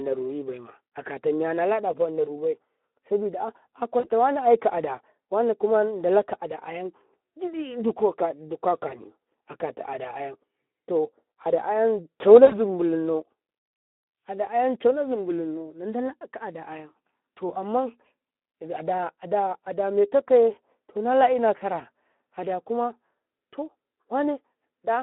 daru yibaima aka tamiya sabida aƙwar tawane ai ka'ada wane kuma dalaka ada'a yan gida duƙwa kani akata ada ayan to ada ayan cauna zimbu lunnau ada ayan cauna zumbu lun nau to amman adda ada me takaye nala ina kara adakuma to wane da